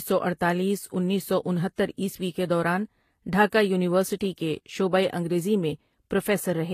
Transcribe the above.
سو اڈتالیس انیسسو انہتر عیسوی کے دوران ڈھاکہ یونیورسٹی کے شعبہ انگریزی میں پروفیسر رہے